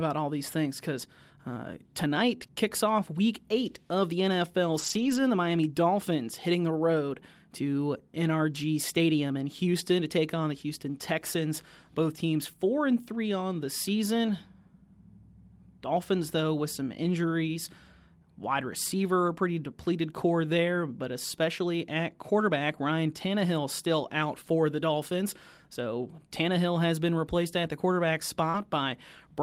about all these things because uh, tonight kicks off week eight of the NFL season. The Miami Dolphins hitting the road to NRG Stadium in Houston to take on the Houston Texans. Both teams four and three on the season. Dolphins, though, with some injuries, wide receiver, a pretty depleted core there, but especially at quarterback, Ryan Tannehill still out for the Dolphins. So Tannehill has been replaced at the quarterback spot by